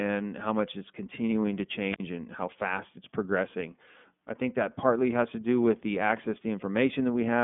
and how much is continuing to change and how fast it's progressing. I think that partly has to do with the access to information that we have